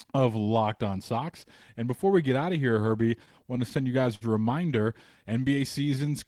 of Locked On Sox. And before we get out of here, Herbie, want to send you guys a reminder: NBA season's